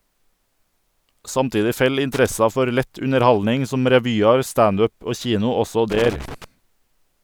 Samtidig fell interessa for lett underhaldning som revyar, stand up og kino også der.